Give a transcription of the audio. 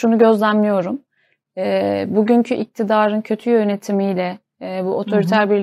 şunu gözlemliyorum. E, bugünkü iktidarın kötü yönetimiyle, e, bu otoriter hı hı.